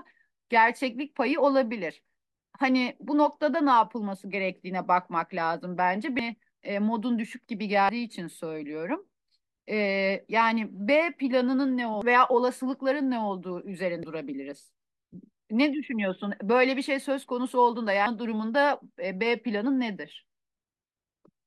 Gerçeklik payı olabilir. Hani bu noktada ne yapılması gerektiğine bakmak lazım bence. hani e, modun düşük gibi geldiği için söylüyorum. E, yani B planının ne veya olasılıkların ne olduğu üzerinde durabiliriz. Ne düşünüyorsun? Böyle bir şey söz konusu olduğunda yani durumunda e, B planın nedir?